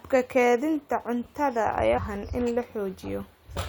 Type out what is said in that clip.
Habka kaydinta cuntada ayaa baahan in la xoojiyo.